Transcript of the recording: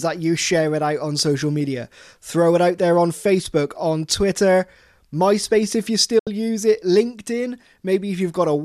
that you share it out on social media. Throw it out there on Facebook, on Twitter, MySpace if you still use it, LinkedIn, maybe if you've got a